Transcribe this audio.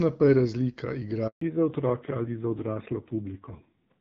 pa je razlika, igrati za otroke ali za odraslo publiko?